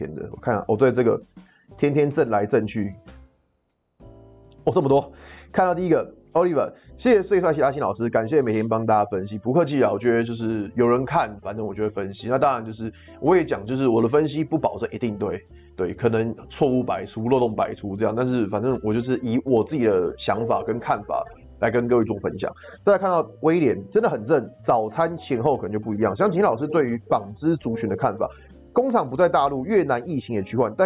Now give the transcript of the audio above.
天的。我看，哦对，这个天天震来震去，哦这么多，看到第一个。Oliver，谢谢最帅谢阿信老师，感谢每天帮大家分析，不客气啊！我觉得就是有人看，反正我就会分析。那当然就是我也讲，就是我的分析不保证一定对，对，可能错误百出、漏洞百出这样。但是反正我就是以我自己的想法跟看法来跟各位做分享。再来看到威廉，真的很正。早餐前后可能就不一样。像秦老师对于纺织族群的看法，工厂不在大陆，越南疫情也趋缓，但